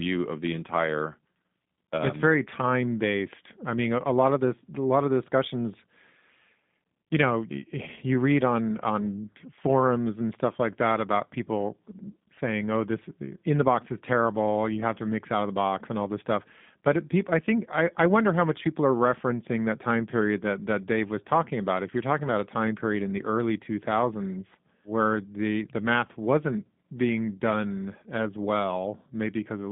view of the entire. Um, it's very time based. I mean, a, a lot of this, a lot of discussions you know you read on on forums and stuff like that about people saying oh this in the box is terrible you have to mix out of the box and all this stuff but it, people i think I, I wonder how much people are referencing that time period that that dave was talking about if you're talking about a time period in the early 2000s where the the math wasn't being done as well, maybe because of